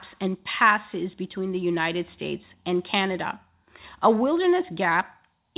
and passes between the United States and Canada. A wilderness gap